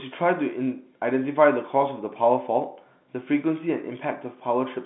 tried to identify the cause of the power fault the frequency and impact of power trips